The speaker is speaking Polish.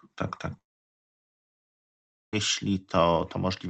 tak, tak, jeśli to, to możliwe.